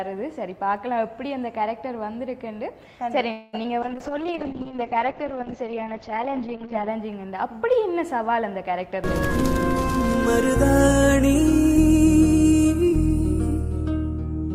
வருது சரி பார்க்கலாம் எப்படி அந்த கேரக்டர் வந்திருக்குன்னு சரி நீங்கள் வந்து சொல்லியிருந்தீங்க இந்த கேரக்டர் வந்து சரியான சேலஞ்சிங் சேலஞ்சிங் அப்படி என்ன சவால் அந்த கேரக்டர் மருதாணி